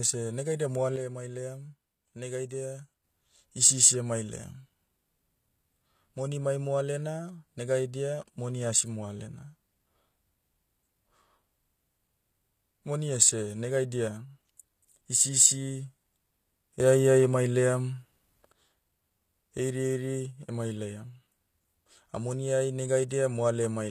negaidia moale emailaiam, negaidia, hisisi emailaiam. Moni mai moalena, negaidia, moni asi moalena. Moni ese negaidia, hisisi, heaeai emailiam, heirieiri emailaiam. Amoniai negaidia moale